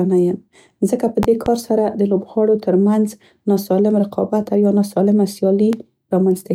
نه یم، ځکه په دې کار سره د لوبغاړو تر منځ ناسالم رقابت او یوه ناسالمه سیالي رامنځته